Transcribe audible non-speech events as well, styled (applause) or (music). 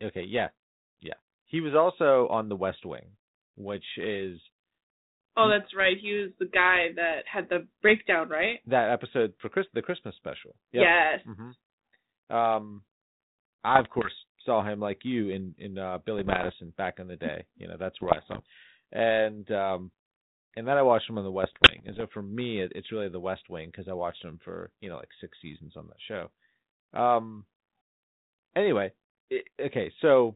okay, yeah. Yeah. He was also on The West Wing, which is Oh, that's right. He was the guy that had the breakdown, right? That episode for Chris, the Christmas special. Yep. Yes. Mm-hmm. Um, I of course saw him like you in in uh, Billy Madison back in the day. (laughs) You know, that's where I saw him, and um, and then I watched him on The West Wing. And so for me, it, it's really The West Wing because I watched him for you know like six seasons on that show. Um. Anyway, it, okay, so